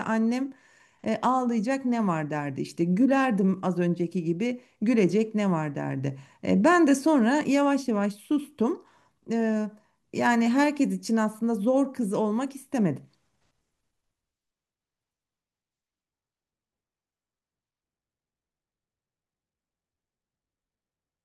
annem e, ağlayacak ne var derdi. İşte gülerdim az önceki gibi gülecek ne var derdi. E, ben de sonra yavaş yavaş sustum. E, yani herkes için aslında zor kız olmak istemedim.